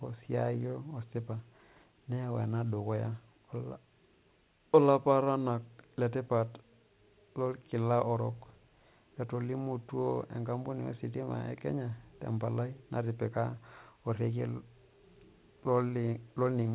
lekosaayio osipa neyau ena dukuya oolaparanak letipat lolkila orok," Etolimutuo enkampuni ositima e Kenya te mpalai natipika orekia loloingange